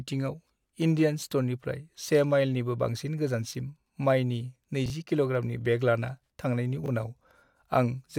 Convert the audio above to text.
मिटिंआव इन्डियान स्ट'रनिफ्राय से माइलनि बांसिन गोजानसिम मायनि 20 किल'ग्रामनि बेग लाना थांनायनि उनाव आं